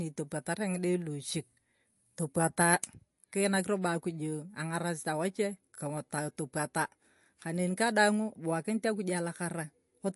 kitopwata robo ng’ide louchik, topwata kiinak robo akuju ang’arasit awachie, topwata, kaneni kadaang’u ibswakinit akuj alakara